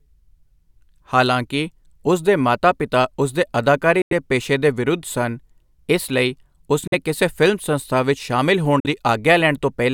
ਹਾਲਾਂਕਿ, ਉਸ ਦੇ ਮਾਤਾ ਪਿਤਾ ਉਸ ਦੇ ਅਦਾਕਾਰੀ ਦੇ ਪੇਸ਼ੇ ਦੇ ਵਿਰੁੱਧ ਸਨ ਇਸ ਲਈ, ਉਸ ਨੇ ਕਿਸੇ ਫਿਲਮ ਸੰਸਥਾ ਵਿੱਚ ਸ਼ਾਮਲ ਹੋਣ ਦੀ ਆਗਿਆ ਲੈਣ ਤੋਂ ਪਹਿਲਾਂ